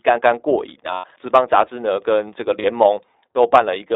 刚刚过瘾啊，职棒杂志呢，跟这个联盟。都办了一个